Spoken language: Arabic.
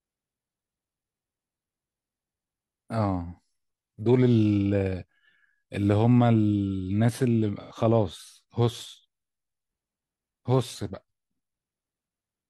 اه دول ال- اللي هم الناس اللي خلاص هس هس بقى